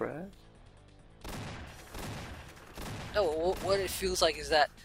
spread. No, what it feels like is that